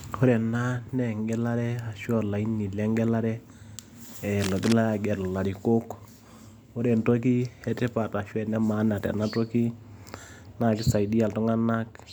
ore ena naa egelare, ashu olaini ogirrae aagelu ilarikok. ore entoki etipat ashu ene maana tene wueji, naa kisaidia illtung'anak